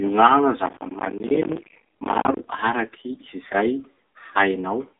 Mivolagna zava-maneno maro araky izay hainao.